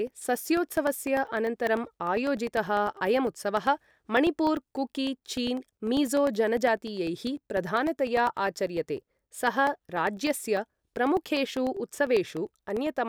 सस्योत्सवस्य अनन्तरम् आयोजितः अयम् उत्सवः मणिपुरे कुकी चिन् मिज़ो जनजातीयैः प्रधानतया आचर्यते, सः राज्यस्य प्रमुखेषु उत्सवेषु अन्यतमः